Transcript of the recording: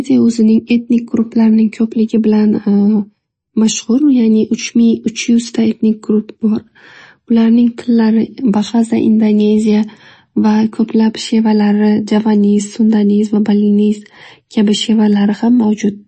o'zining etnik gruplarini ko'pligi bilan mashhur yani uch ming uch yuzda etnik guruh bor. Ularning tillari bahaza indoneziya, va ko'plab shevalarijavanez sundavez va baliniz kabi shevalari ham mavjud.